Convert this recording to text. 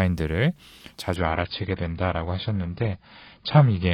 사인들을 자주 알아채게 된다라고 하셨는데 참 이게